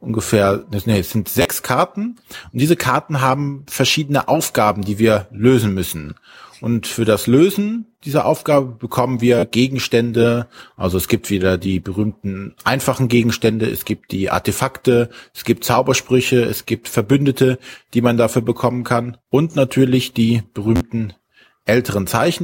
ungefähr, nee, es sind sechs Karten. Und diese Karten haben verschiedene Aufgaben, die wir lösen müssen. Und für das Lösen dieser Aufgabe bekommen wir Gegenstände. Also es gibt wieder die berühmten einfachen Gegenstände, es gibt die Artefakte, es gibt Zaubersprüche, es gibt Verbündete, die man dafür bekommen kann. Und natürlich die berühmten älteren Zeichen,